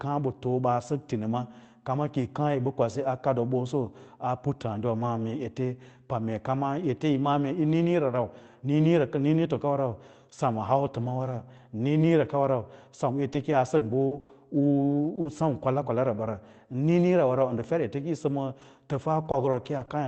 kaa ba too ba sak thinma kam kiyi ba kwabi a kadooboso a puttadiwa maa mee ete pam mee kama ete mala mee yi niniira rau, miiniito kawa rau semu hauram wara, niiniirara rau sem u ete kiyas sak ba sem kwala kwala ra bara niiniiwa rau nda ter ete ki yaa mi təfas kokrok kiyas